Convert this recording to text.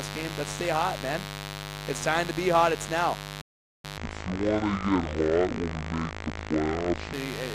game. Let's stay hot, man. It's time to be hot. It's now. If you want to get hot when we make the playoffs and you,